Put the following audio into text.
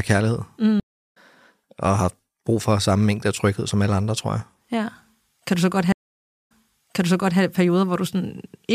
kærlighed. Mm. Og har brug for samme mængde af tryghed som alle andre, tror jeg. Ja. Kan du så godt have perioder, hvor du sådan